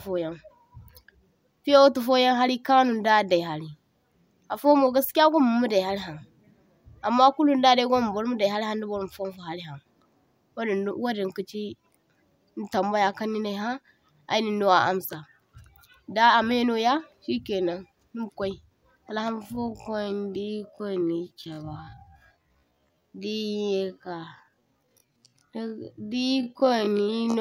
hanfoyaŋ, piyowata foyaŋ hari kanun da day’hari, affomo gaskiya gwamma nima day’harihan amma kulun dadai gwamma burma day’hari da burma fanfo hari haŋ, wadinno wadin kachi tambaya kaŋ ninaiha aynin no a amsa, da amainoya shikainaŋ e makwai kalhanfo kwainai di irkwai’ni chaba di e yaika di di irkwai’mino